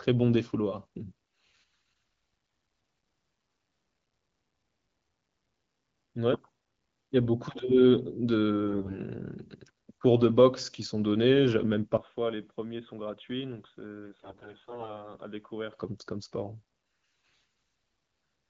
très bon défouloir. Ouais, Il y a beaucoup de, de cours de boxe qui sont donnés, Je- même parfois les premiers sont gratuits, donc c'est c'est intéressant à, à découvrir comme, comme sport.